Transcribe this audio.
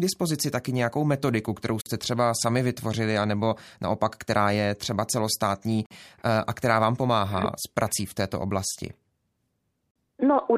dispozici taky nějakou metodiku, kterou jste třeba sami vytvořili, anebo naopak, která je třeba celostátní eh, a která vám pomáhá s prací v této oblasti? No